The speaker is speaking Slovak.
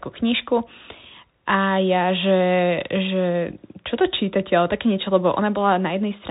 knižku a ja, že, že čo to čítate, ale také niečo, lebo ona bola na jednej